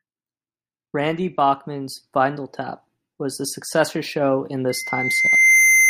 Randy Bachman's "Vinyl Tap" was the successor show in this timeslot.